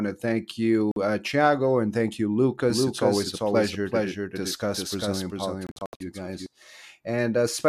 to thank you, uh, Thiago, and thank you, Lucas. It's always a pleasure to d- discuss Brazilian politics with you guys. And a uh,